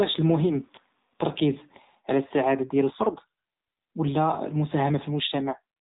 واش المهم تركيز على السعاده ديال الفرد ولا المساهمة فالمجتمع؟